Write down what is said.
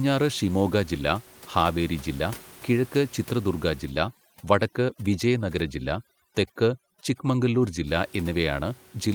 പടിഞ്ഞാറ് ഷിമോഗ ജില്ല, ഹാവേരി ജില്ല, കിഴക്ക് ചിത്രദുർഗ ജില്ല, വടക്ക് വിജയനഗര ജില്ല, തെക്ക് ചിക്മംഗലൂർ ജില്ല എന്നിവയാണ്